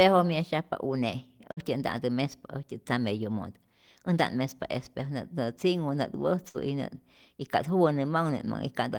myesyajpa une', äjtyät nta'ntä mespa, äjtyät tzame yomo'ntät, äj nta't mespa espejo, nä't nä't tzinhu, nä't wäjtzu y nä't ka't juwä nu manh nä manh y ka'nta